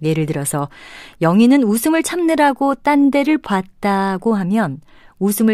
예를 들어서 영희는 웃음을 참느라고 딴 데를 봤다고 하면 웃음을